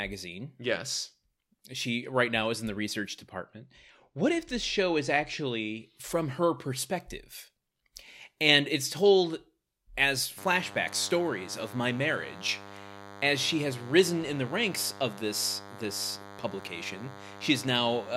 magazine. Yes. She right now is in the research department. What if this show is actually from her perspective? And it's told as flashback stories of my marriage as she has risen in the ranks of this this publication, she is now uh,